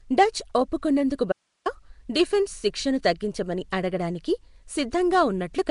Dutch ఒప్పుకున్నందుకు defence శిక్షను తగ్గించమని అడగడానికి సిద్ధంగా ఉన్నట్లు